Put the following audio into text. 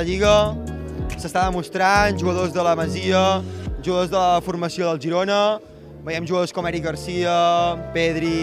Lliga. S'està demostrant, jugadors de la Masia, jugadors de la formació del Girona, Veiem jugadors com Eric Garcia, Pedri,